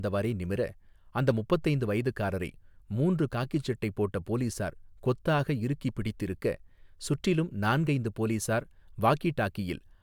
நிமிர அந்த முப்பத்தைந்து வயதுக்காரரை மூன்று காக்கிச்சட்டை போட்ட போலீஸார் கொத்தாக இறுக்கிப் பிடித்திருக்க சுற்றிலும் நான்கைந்து போலீஸார் வாக்கி டாக்கியில்